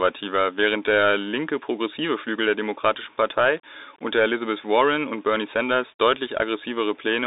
konservativer, während der linke progressive Flügel der Demokratischen Partei unter Elizabeth Warren und Bernie Sanders deutlich aggressivere Pläne